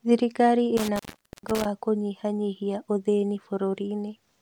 Thirikari wa kũnyihanyihia ũthĩni bũrũri-inĩ